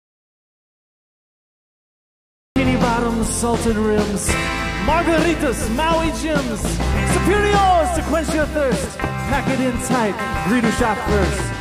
tiny bottoms, salted rims, margaritas, Maui Jims, superiors to quench your thirst. Pack it in tight, Greedo shop first.